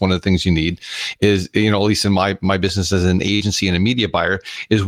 One of the things you need is you know at least in my my business as an agency and a media buyer is